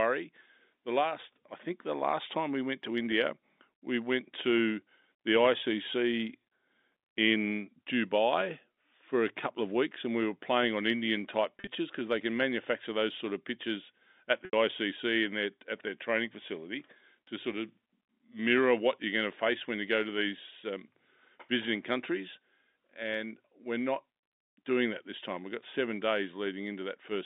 worry. The last, I think, the last time we went to India, we went to the ICC in Dubai for a couple of weeks, and we were playing on Indian type pitches because they can manufacture those sort of pitches at the ICC and their, at their training facility to sort of mirror what you're going to face when you go to these um, visiting countries. And we're not doing that this time. We've got seven days leading into that first